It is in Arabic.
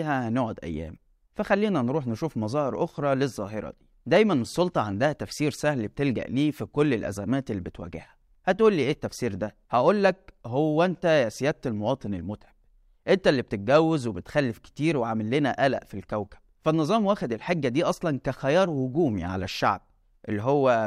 بيها هنقعد أيام فخلينا نروح نشوف مظاهر أخرى للظاهرة دي دايما السلطة عندها تفسير سهل بتلجأ ليه في كل الأزمات اللي بتواجهها هتقول لي إيه التفسير ده؟ هقول لك هو أنت يا سيادة المواطن المتعب أنت اللي بتتجوز وبتخلف كتير وعامل لنا قلق في الكوكب فالنظام واخد الحجة دي أصلا كخيار هجومي على الشعب اللي هو